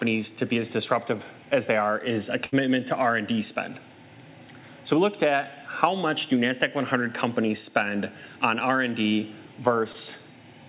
companies to be as disruptive as they are is a commitment to R&D spend. So we looked at how much do NASDAQ 100 companies spend on R&D versus